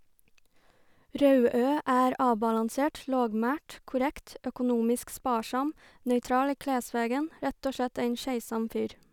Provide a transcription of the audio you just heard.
Rauø er avbalansert, lågmælt, korrekt, økonomisk sparsam, nøytral i klesvegen rett og slett ein keisam fyr.